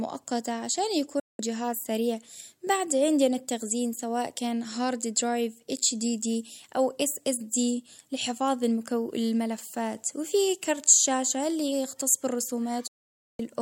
المؤقتة عشان يكون الجهاز سريع. بعد عندنا التخرين سواء كان هارد درايف الأقراص الماغناطيسية أو ذاكرة الفلاش لحفظ المك-الملفات. وفيه كرت الشاشة اللي هي الرسومات